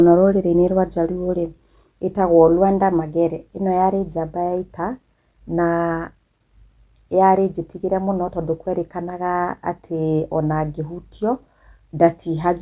mũno rũrĩrĩ-inĩ rwa jaruo rĩ, ĩtagwo Luada Magere, ĩ no yarĩ njamba ya ita na yarĩ njĩtigĩre mũno tondũ kwerĩkanaga atĩ o na angĩhutio ndatihagio